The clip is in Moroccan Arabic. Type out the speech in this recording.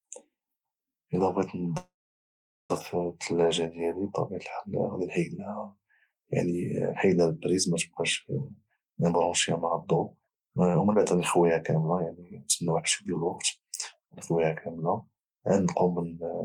الا بغيت نظف الثلاجه ديالي بطبيعه الحال غادي نحيد لها بليز ما تبقاش مبروشيه مع الضوء ومن بعد غادي نخويها كامله ونتسنى واحد الشويه ديال الوقت نخويها كامله عاد نقوم